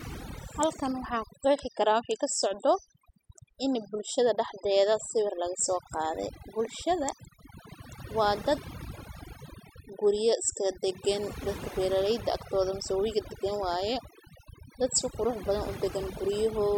Halkan waxan ku qexii karaa in bulshada dexdeda sawir laga so qade. Bulshada waa dad quryaa iska dagan, dad beeraleyda agtoda iska dagan waye oo si qurux badan u dagan quryahoda,